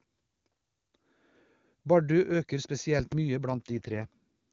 Bardu øker spesielt mye blant de tre.